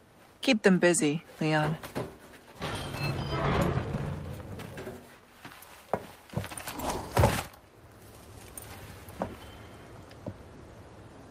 Keep them busy, Leon.